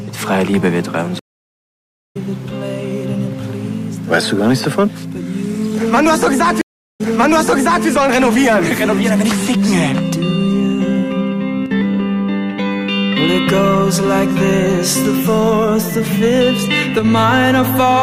Mit freier Liebe, wir drei und so. Weißt du gar nichts davon? Mann, du hast doch gesagt, wir sollen renovieren. Wir renovieren, damit ich ficken, ey. It goes like this, the fourth, the fifth, the minor